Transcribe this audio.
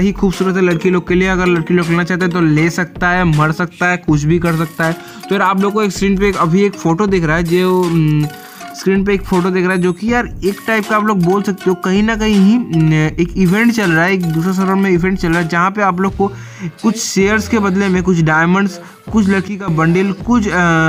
ही खूबसूरत है लड़की लोग के लिए अगर लड़की लोग लेना चाहते हैं तो ले सकता है मर सकता है कुछ भी कर सकता है तो यार आप लोग को एक स्क्रीन पर अभी एक फ़ोटो दिख रहा है जो हम्म, स्क्रीन पे एक फोटो देख रहा है जो कि यार एक टाइप का आप लोग बोल सकते हो कहीं ना कहीं ही एक इवेंट चल रहा है एक दूसरा सर्वर में इवेंट चल रहा है जहाँ पे आप लोग को कुछ शेयर्स के बदले में कुछ डायमंड्स कुछ लड़की का बंडल कुछ आप